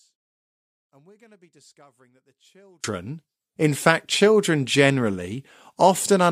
And we're going to be discovering that the children, in fact, children generally, often